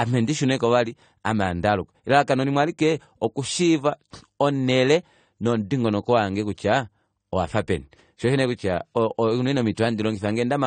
ame ndishuneko vali ame handaaluka elalakano limwe aalike okushiiva onele nomudingonoko wange kutya owafa peni shoo osho nee kuty o- o- oyo unene omito handi longifa ngee